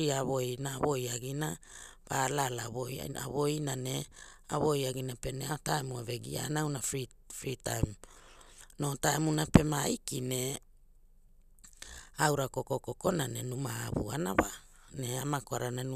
guria a voina avoi agina va alaala voina ne a voi agina pene ao taim ave giana auna fri fri taim no taimu na pene aiki ne aura koko koko na ne numa a ava ana wa ne auna kavarana